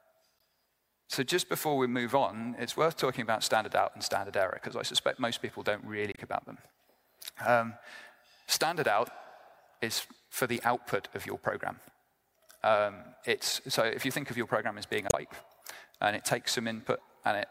so just before we move on, it's worth talking about standard out and standard error, because I suspect most people don't really about them. Um, standard out is for the output of your program. Um, it's, so if you think of your program as being a pipe, and it takes some input and it